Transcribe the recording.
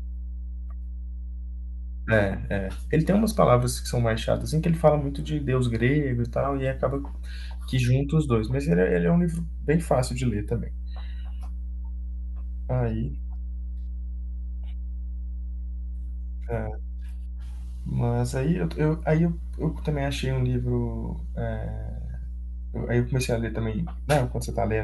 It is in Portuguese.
É, é. Ele tem umas palavras que são mais chatas, assim, que ele fala muito de deus grego e tal, e acaba que junta os dois. Mas ele, é- ele é um livro bem fácil de ler também. Aí, é, mas aí eu, eu- aí eu, eu também achei um livro. é, eu- aí eu comecei a ler também, né? Quando você tá lendo